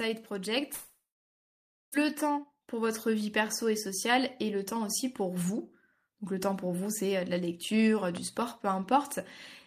side project, le temps pour votre vie perso et sociale et le temps aussi pour vous. Donc le temps pour vous, c'est euh, de la lecture, du sport, peu importe.